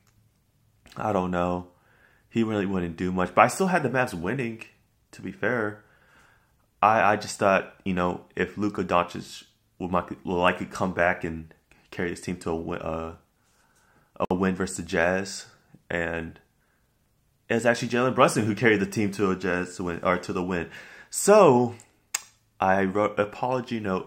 I don't know. He really wouldn't do much. But I still had the Mavs winning. To be fair, I I just thought you know if Luka Doncic would like likely come back and carry his team to a uh, a win versus the Jazz, and it was actually Jalen Brunson who carried the team to a Jazz win or to the win. So I wrote apology note